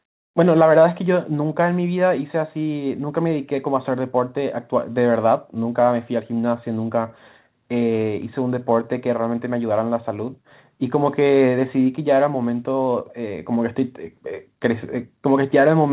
bueno, la verdad es que yo nunca en mi vida hice así, nunca me dediqué como a hacer deporte actua- de verdad, nunca me fui al gimnasio, nunca eh, hice un deporte que realmente me ayudara en la salud y como que decidí que ya era momento, eh, como que estoy, eh, eh, crec- eh, como que ya era el